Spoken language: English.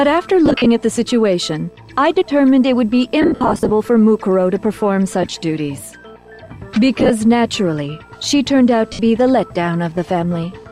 But after looking at the situation, I determined it would be impossible for Mukuro to perform such duties. Because naturally, she turned out be the letdown of the family.